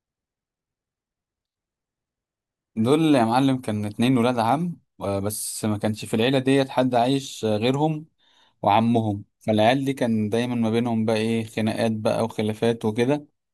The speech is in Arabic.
دول يا معلم كان اتنين ولاد عم آه، بس ما كانش في العيلة ديت حد عايش آه، غيرهم وعمهم فالعيال دي كان دايما ما بينهم بقى ايه خناقات بقى وخلافات وكده